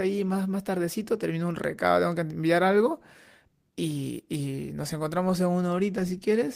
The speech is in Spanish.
ahí más, más tardecito, termino un recado, tengo que enviar algo, y, y nos encontramos en una horita, si quieres.